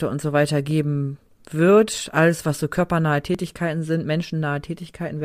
und so weiter geben wird. Alles, was so körpernahe Tätigkeiten sind, menschennahe Tätigkeiten